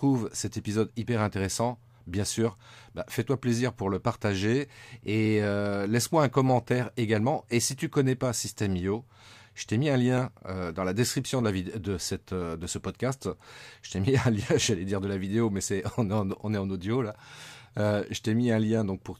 trouves cet épisode hyper intéressant, bien sûr, bah, fais-toi plaisir pour le partager et euh, laisse-moi un commentaire également. Et si tu connais pas System.io, je t'ai mis un lien euh, dans la description euh, de, ce podcast. Je t'ai mis un lien, j'allais dire de la vidéo, mais c'est on, est en audio là. je t'ai mis un lien donc pour que